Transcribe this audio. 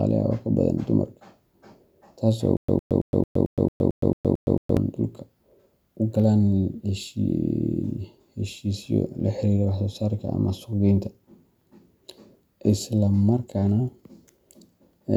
ugu bathan dumar taasi dulka ugalan heshisyo waxay sosarka amah suqqgeynta islamarkana